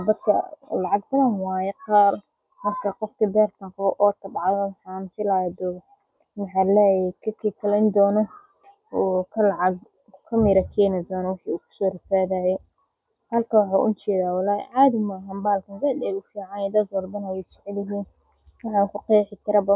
lacag badan waye halka